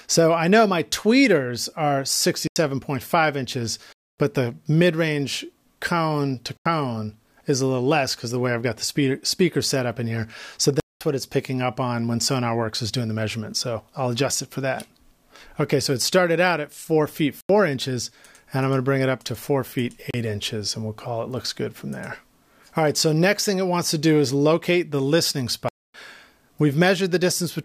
So I know my tweeters are 67.5 inches, but the mid-range cone to cone is a little less because the way I've got the speaker set up in here. So that's what it's picking up on when SonarWorks is doing the measurement. So I'll adjust it for that. Okay, so it started out at four feet, four inches, and I'm gonna bring it up to four feet, eight inches, and we'll call it looks good from there. All right, so next thing it wants to do is locate the listening spot. We've measured the distance